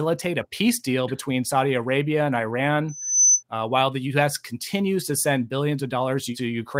facilitate a peace deal between Saudi Arabia and Iran, uh, while the U.S. continues to send billions of dollars to Ukraine.